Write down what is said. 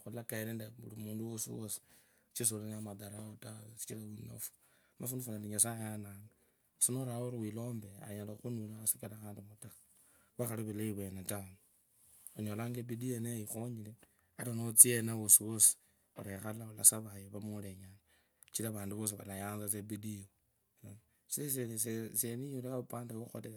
alakayanga nende omuntu wasiwasi sichira sori nende madharau tawe kachira waninofe umanye fundu funo ninyasaye yananya anyala khukhuna khandi asikale mutakha vyakhali valai vwene taa onyalanga ibidi yeneyo yikhonyise ata nutsayenza wasiwasi olekhale olasavaiva mwolenyaa kachira vantu vosi valayanza ebidi yiyo esie niyola vupande rwokhakhulakha tsa